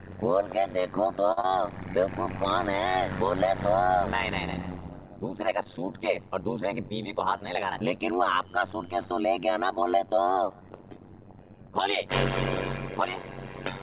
खोल के देखो तो बेवकूफ कौन है बोले तो नहीं नहीं नहीं, नहीं। दूसरे का सूटकेस और दूसरे की बीवी को हाथ नहीं लगाना लेकिन वो आपका सूटकेस तो ले गया ना बोले तो खोलिए खोलिए